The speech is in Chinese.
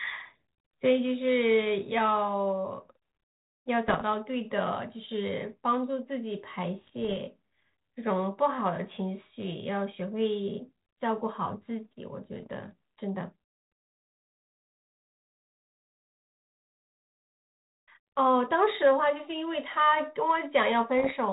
所以就是要要找到对的，就是帮助自己排泄这种不好的情绪，要学会照顾好自己，我觉得真的。哦，当时的话，就是因为他跟我讲要分手